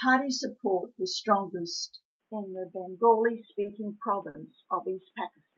party's support was strongest in the Bengali speaking province of East Pakistan.